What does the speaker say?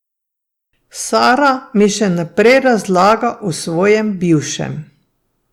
Sara mi še naprej razlaga o svojem bivšem.